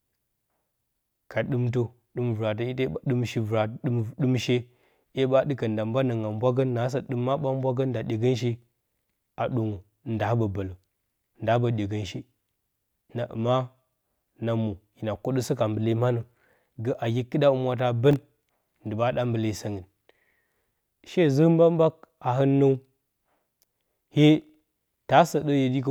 ka ɗɨmtə ɗɨmt vɨratə ɗim ɗɨmshe, ɗɨmshi vɨrantə, ɗɨmshe ‘ye ɓaa ɗɨkə nda mba nəngɨn a mbwagən, naasə ɗɨm ma ɓaa mbwagən, nda ɗyegənsa ɗwəngə, nda a ɓə bələ. nda aɓə ɗye gənshe na hɨma na mwo na kwodəsə ka mbale manə, gə nagi kɨɗa humwa tə a bən ndɨ ɓaa ɗa mbale səngɨn shezə mbak-mbak na hɨn nəw hye ta səɗə yedi